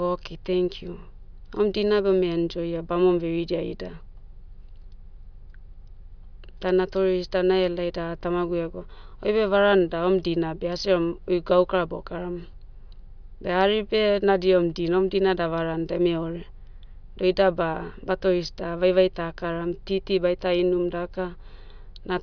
okei tenkiu. Oem dina beh ome enjoy ah bamom veridia ida. Da natoreis da nahelai da tamagu egou, oibe varan da oem dina beh asi aram, oi gaukara bokaram. Beh hari beh na diaom din oem dina da varan deme ore. Doida ba, batoreis da vaivai takaram. Titi baitan inum daka,